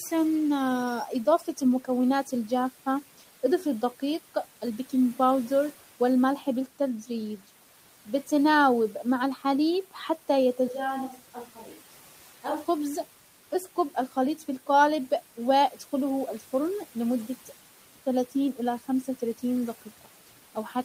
اضافة المكونات الجافة اضفي الدقيق، البيكنج باودر، وملح بالتدريج بتناوب مع الحليب حتى يتجانس الخليط.الخبز اسكب الخليط في القالب وادخله الفرن لمدة تلاتين الى خمسة وتلاتين دقيقة او